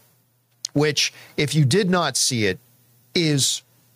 which, if you did not see it, is